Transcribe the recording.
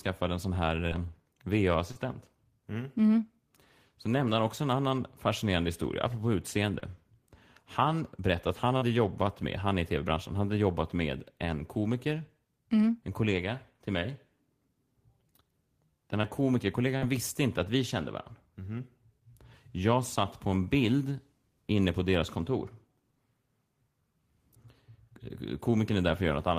skaffade en sån här eh, VA-assistent. Mm. Mm. Så nämnde han också en annan fascinerande historia, apropå utseende. Han berättade att han hade jobbat med, han är i tv-branschen, han hade jobbat med en komiker, mm. en kollega till mig. Den här komikerkollegan visste inte att vi kände varandra. Mm-hmm. Jag satt på en bild inne på deras kontor komikern är där för att göra något annat